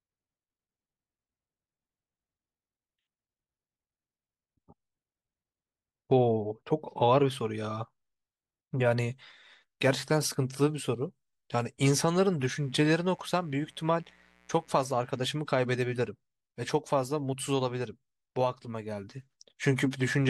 Oo, çok ağır bir soru ya. Yani gerçekten sıkıntılı bir soru. Yani insanların düşüncelerini okusam büyük ihtimal çok fazla arkadaşımı kaybedebilirim ve çok fazla mutsuz olabilirim. Bu aklıma geldi. Çünkü